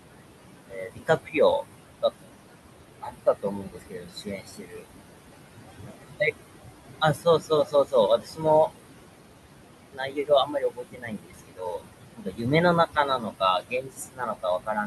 えーディカプリオがと、あったと思うんですけど、主演してる。な、なんで、あ、そうそうそうそう。私も、内容はあんまり覚えてないんですけど、なんか夢の中なのか、現実なのかわからなく